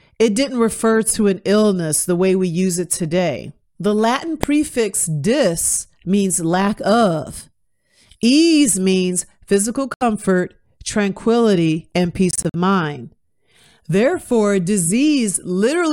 it didn't refer to an illness the way we use it today. The Latin prefix dis means lack of. Ease means physical comfort, tranquility, and peace of mind. Therefore, disease literally